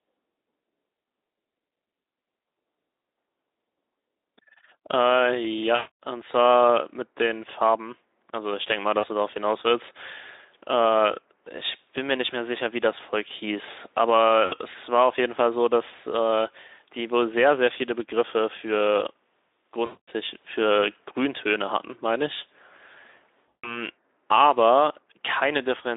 Äh, ja, und zwar mit den Farben. Also ich denke mal, dass du darauf hinaus willst. Äh, ich bin mir nicht mehr sicher, wie das Volk hieß, aber es war auf jeden Fall so, dass äh, die wohl sehr, sehr viele Begriffe für grundsätzlich für Grüntöne hatten, meine ich. Ähm, aber keine